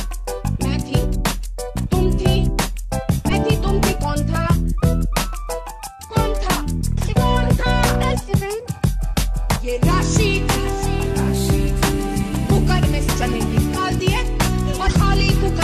मैं थी तुम थी मैं थी तुम थी कौन था कौन था कौन था ये राशि